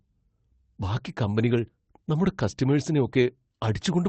ബാക്കി കമ്പനികൾ നമ്മുടെ കസ്റ്റമേഴ്സിനെ ഒക്കെ അടിച്ചുകൊണ്ട്